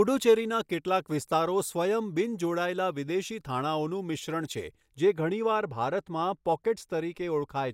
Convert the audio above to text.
પુડુચેરીના કેટલાક વિસ્તારો સ્વયમ બિન જોડાયેલા વિદેશી થાણાઓનું મિશ્રણ છે જે ઘણીવાર ભારતમાં 'પોકેટ્સ' તરીકે ઓળખાય